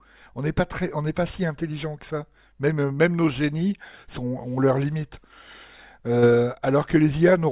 On n'est pas très, on n'est pas si intelligent que ça. Même, euh, même nos génies sont, ont leurs limites, Euh, alors que les IA n'auront